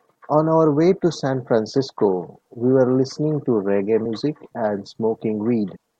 On our way to San Francisco, we were listening to reggae music and smoking weed.